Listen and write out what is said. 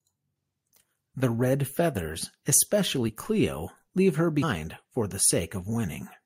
The Red Feathers, especially Cleo, leave her behind for the sake of winning.